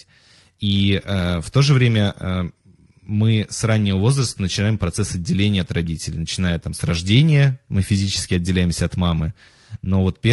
И э, в то же время э, мы с раннего возраста начинаем процесс отделения от родителей, начиная там с рождения, мы физически отделяемся от мамы, но вот первый